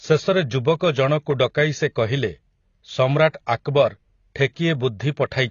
ଶେଷରେ ଯୁବକ ଜଣକୁ ଡକାଇ ସେ କହିଲେ, 'ସମ୍ରାଟ୍ ଆକ୍‌ବର୍ ଠେକିଏ ବୁଦ୍ଧି ପଠାଇଛନ୍ତି